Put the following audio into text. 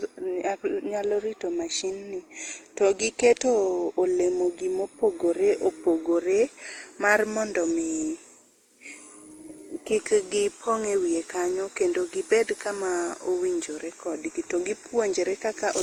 nyalo rito mashin ni to giketo olemo gi mopogore opogore mar mondo mi kik gipong e wiye kanyo kendo gibed kama owinjore kodgi to gipuonjre kaka